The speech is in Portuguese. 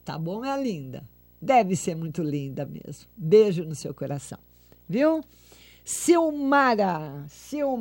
Tá bom, minha linda? Deve ser muito linda mesmo. Beijo no seu coração, viu? Silmara,